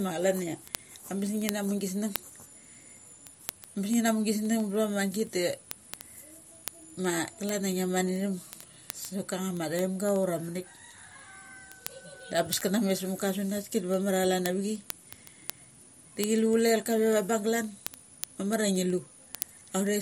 ma chalan ia ambes ngi na mugis nung. Bes ngi na mugis nung suvtha cha ia amagit da ma klan ia ngia mat na thum sa vakang nga ma thaimga ura manaik. Da ambes kana met sa ka sunaski da mamar a chalan avik chai. de ngi lu chule ka ve va bung galan. Mamar a ngi lu authais